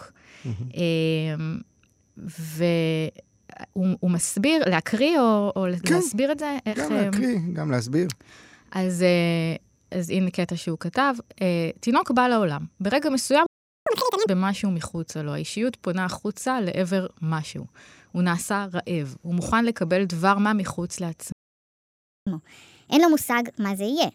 Mm-hmm. והוא מסביר, להקריא או, או כן, להסביר את זה? איך, גם להקריא, גם להסביר. אז אז הנה קטע שהוא כתב. אה, תינוק בא לעולם. ברגע מסוים הוא מתחיל להתעניין במשהו מחוצה לו. האישיות פונה החוצה לעבר משהו. הוא נעשה רעב. הוא מוכן לקבל דבר מה מחוץ לעצמו. אין לו מושג מה זה יהיה,